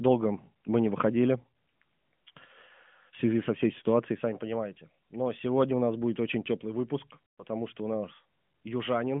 Долго мы не выходили в связи со всей ситуацией, сами понимаете. Но сегодня у нас будет очень теплый выпуск, потому что у нас южанин